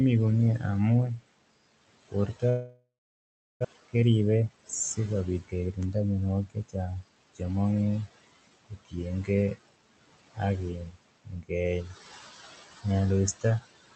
komi komye amun borto keribei sikobit kekirinda myonwokik chechang chemong'u eng kaluset